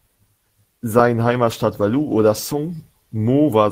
Sein Heimatstaat war Lu oder Song, Mo war